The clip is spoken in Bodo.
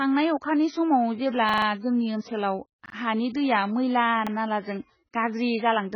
थांनाय अखानि समाव जेब्ला जोंनि ओनसोलाव हानि दैया मैला नालाजों गाज्रि जालांदोंमोन,